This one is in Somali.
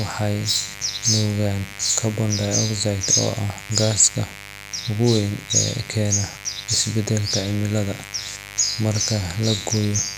waxay nuugaan carbon dioxide oo ah gaaska ugu weyn ee keena isbedelka cimilada, marka la gooyo